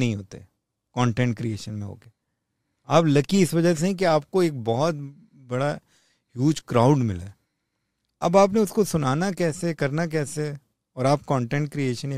नहीं होते content creation में होके आप लकी इस वजह से हैं कि आपको एक बहुत बड़ा ह्यूज क्राउड मिला है अब आपने उसको सुनाना कैसे करना कैसे और आप कंटेंट क्रिएशन या